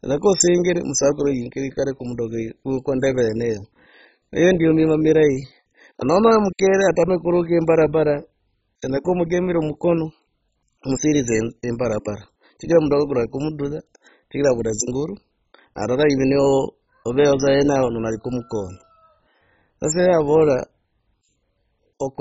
kenyaka osingiri yikare ku mudogaa kuindeve yeneyo. eeh ndio mima mirahi nonyoa mukere ateme kuruka imbarabara. kenyaka omukimire omukono. omusiridze imbarabara mudoga kura. kumtuza chigira avura dzinguru arora ive eveho dza awenaho onyela kumkonya. sasa eye avora